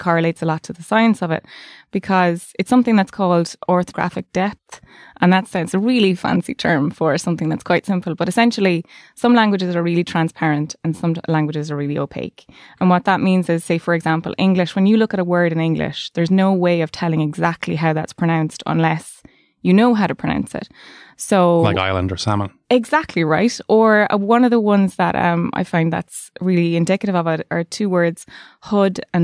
correlates a lot to the science of it because it's something that's called orthographic depth. And that sounds a really fancy term for something that's quite simple. But essentially, some languages are really transparent and some languages are really opaque. And what that means is, say, for example, English, when you look at a word in English, there's no way of telling exactly how that's pronounced unless you know how to pronounce it. So like island or salmon. Exactly right. Or uh, one of the ones that um, I find that's really indicative of it are two words, hood